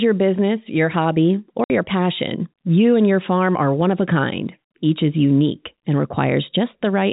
your business, your hobby, or your passion, you and your farm are one of a kind. Each is unique and requires just the right